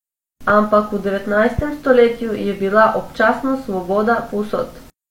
Ampak v devetnajstem stoletju je bila občasno svoboda povsod.